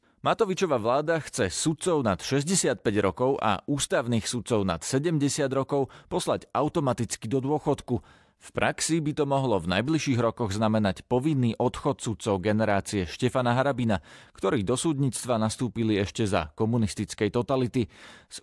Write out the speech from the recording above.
Matovičová vláda chce sudcov nad 65 rokov a ústavných sudcov nad 70 rokov poslať automaticky do dôchodku. V praxi by to mohlo v najbližších rokoch znamenať povinný odchod sudcov generácie Štefana Harabina, ktorí do súdnictva nastúpili ešte za komunistickej totality. Z